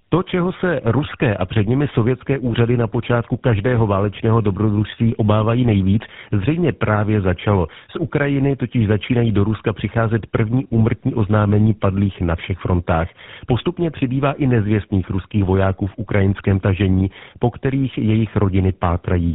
To, čeho se ruské a před nimi sovětské úřady na počátku každého válečného dobrodružství obávají nejvíc, zřejmě právě začalo. Z Ukrajiny totiž začínají do Ruska přicházet první úmrtní oznámení padlých na všech frontách. Postupně přibývá i nezvěstných ruských vojáků v ukrajinském tažení, po kterých jejich rodiny pátrají,